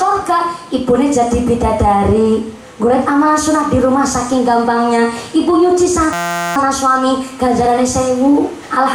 ibu ibune jadi bidadari golek amal sunah di rumah saking gampangnya ibu nyuci satu celana suami ganjarane sewu